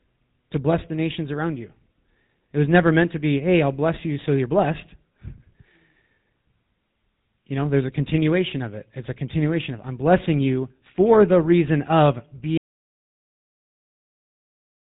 to bless the nations around you. It was never meant to be, hey, I'll bless you so you're blessed you know, there's a continuation of it. It's a continuation of I'm blessing you for the reason of being